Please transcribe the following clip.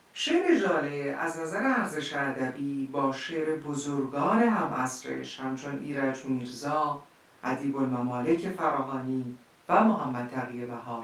شعر جاله از نظر ارزش ادبی با شعر بزرگان هم اصرش همچون ایرج میرزا، عدیب الممالک فراهانی و محمد تقی بهار